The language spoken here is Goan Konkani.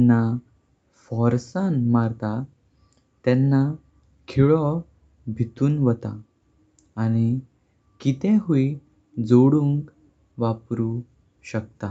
फोर्साण मारता तेन्ना खिलो भितूं वाटा। आनी कितें हुई जोडिंंक वपु शकता।